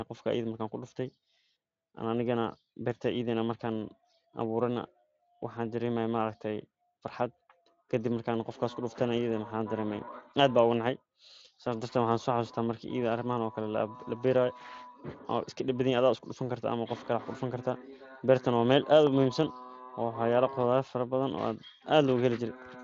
looga qarisado.